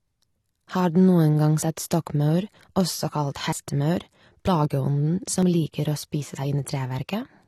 Har du noen gang sett stokkmaur, også kalt hestemaur, plageånden som liker å spise seg inn i treverket?